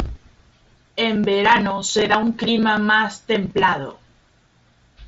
En verano se da un clima más templado.